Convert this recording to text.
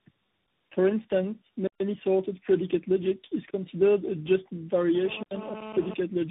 For instance many-sorted predicate logic is considered a just variation of predicate